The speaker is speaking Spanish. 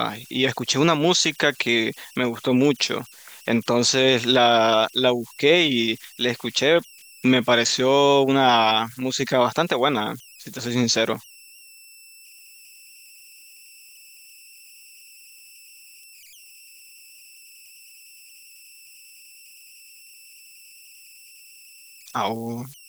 y escuché una música que me gustó mucho. Entonces la, la busqué y la escuché. Me pareció una música bastante buena, si te soy sincero. Au.